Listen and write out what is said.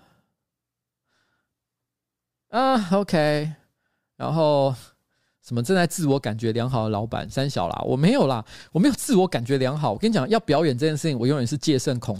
啊，OK，然后什么正在自我感觉良好的老板三小啦，我没有啦，我没有自我感觉良好。我跟你讲，要表演这件事情，我永远是戒慎恐